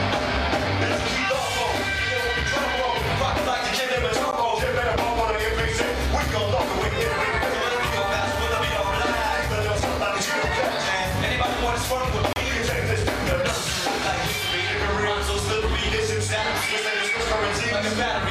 matter, we